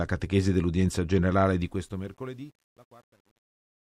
catechesi dell'udienza generale di questo mercoledì, la quarta dedicata alla